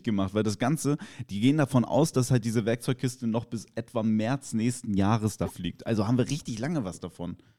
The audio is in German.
gemacht, weil das Ganze, die gehen davon aus, dass halt diese Werkzeugkiste noch bis etwa März nächsten Jahres da vorfliegt. Also haben wir richtig lange was davon.